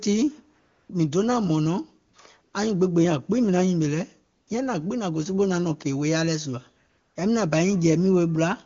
weètii, mìŋ donȧŋ mɔ̀nɔ̀ŋ, anyuùŋ gbeegbèè nyaŋ gbiŋ mìŋ naŋ nyìmè lɛ, nyɛ̀iŋ nȧȧŋ gbiŋ nȧŋ gò sòpoò naŋ nɔ̀ŋ kèè woya lɛɛ̀ sùà, yàwi nȧȧŋ bȧ nyiŋ jɛ̀ì miìŋ weè ɓula